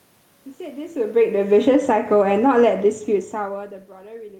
he said this would break the vicious cycle and not let disputes sour the broader